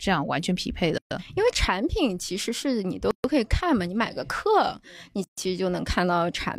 这样完全匹。配的，因为产品其实是你都可以看嘛。你买个课，你其实就能看到产